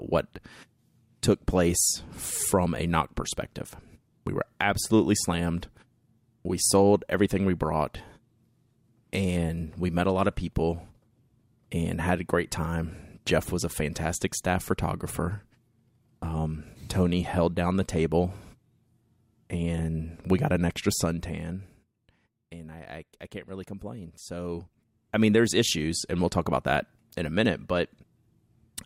what took place from a Nock perspective? We were absolutely slammed we sold everything we brought and we met a lot of people and had a great time. Jeff was a fantastic staff photographer. Um, Tony held down the table and we got an extra suntan and I, I, I can't really complain. So, I mean, there's issues and we'll talk about that in a minute. But